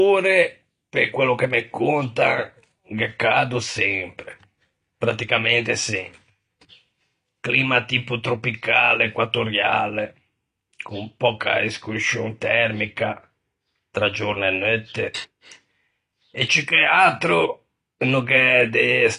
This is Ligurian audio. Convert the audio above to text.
pe quello che me contan, gh'é cado sempre, pratticamente sempre, climma tipo tropicale equatoriale, con pöca escurscion termica tra giorno e neutte, e ciù atro no gh'é de